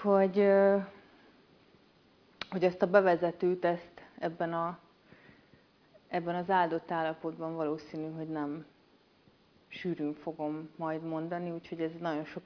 hogy, hogy ezt a bevezetőt, ezt ebben a ebben az áldott állapotban valószínű, hogy nem sűrűn fogom majd mondani, úgyhogy ez nagyon sok